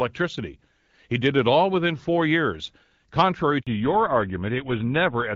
electricity. He did it all within four years. Contrary to your argument, it was never at